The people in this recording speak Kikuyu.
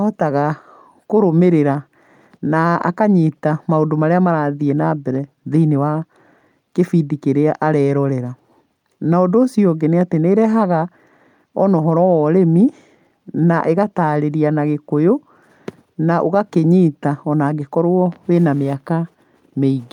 ahotaga kũrũmĩrĩra na akanyita maũndũ marĩa marathiĩ na mbere thĩiniĩ wa kĩbĩndi kĩrĩa arerorera. Na ũndũ ũcio ũngĩ nĩ atĩ nĩ ĩrehaga ona ũhoro wa ũrĩmĩ na ĩgatarĩria na gĩkũyũ na ũgakĩnyita, ona angĩkorwo wĩna mĩaka mĩingĩ.